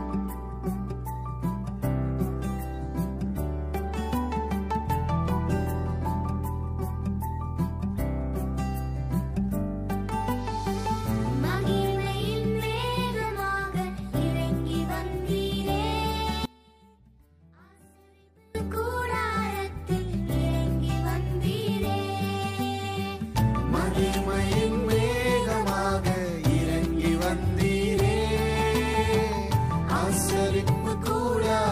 மகிமையின் மேகமாக இறங்கி வந்தீரே ஆசரிப்பு கூடார